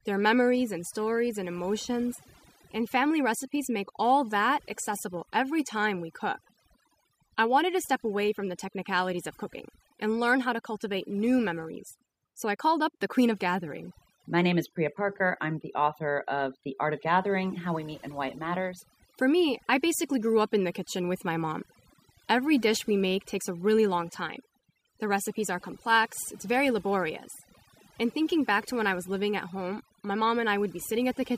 They're memories and stories and emotions. And family recipes make all that accessible every time we cook. I wanted to step away from the technicalities of cooking and learn how to cultivate new memories. So I called up the Queen of Gathering. My name is Priya Parker. I'm the author of The Art of Gathering How We Meet and Why It Matters. For me, I basically grew up in the kitchen with my mom. Every dish we make takes a really long time. The recipes are complex, it's very laborious. And thinking back to when I was living at home, my mom and I would be sitting at the